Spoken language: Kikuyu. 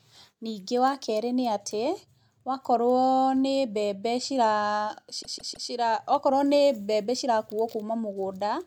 Ningĩ wa kerĩ nĩ atĩ, wakorwo nĩ mbembe cira cira, o korwo nĩ mbembe cira kuuwo kuuma mũgũnda,